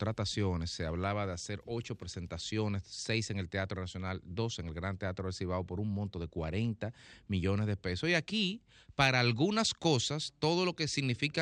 contrataciones, se hablaba de hacer ocho presentaciones, seis en el Teatro Nacional, dos en el Gran Teatro del Cibao por un monto de 40 millones de pesos. Y aquí, para algunas cosas, todo lo que significa